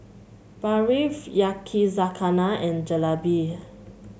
Barfi Yakizakana and Jalebi